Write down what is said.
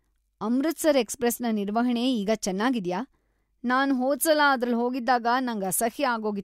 ಅಮೃತ್ಸರ್ ಎಕ್ಸ್‌ಪ್ರೆಸ್‌ನ ನಿರ್ವಹಣೆ ಈಗ ಚೆನ್ನಾಗಿದ್ಯಾ? ನಾನ್ ಹೋದ್ಸಲ ಅದ್ರಲ್ ಹೋಗಿದ್ದಾಗ ನಂಗ್ ಅಸಹ್ಯ ಆಗೋಗಿತ್ತು.